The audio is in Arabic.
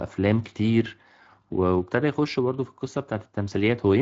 أفلام كتير و- وابتدى يخش برضو في القصة بتاعت التمثيليات هو